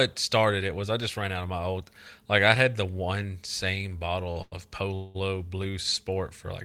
what started it was I just ran out of my old. Like I had the one same bottle of Polo Blue Sport for like